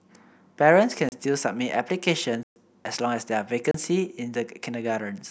parents can still submit applications as long as there are vacancies in the kindergartens